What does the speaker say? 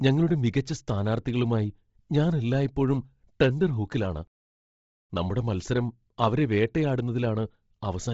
ഞങ്ങളുടെ മികച്ച സ്ഥാനാർത്ഥികളുമായി ഞാൻ എല്ലായ്പ്പോഴും ടെൻറർഹൂക്കിലാണ്. നമ്മുടെ മത്സരം അവരെ വേട്ടയാടുന്നതിലാണ്